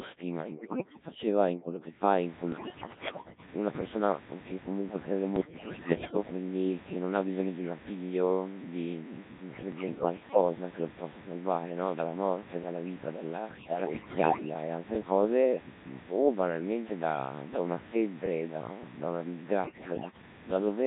autostima in quello che faceva, in quello che fa, in quello che faccio una persona che comunque crede molto in se stesso, quindi che non ha bisogno di un appiglio, di credere in qualcosa che lo possa salvare, no? Dalla morte, dalla vita, dalla, dalla vecchiaia e altre cose, o banalmente da, da una febbre, da, da una disgrazia, da, da dover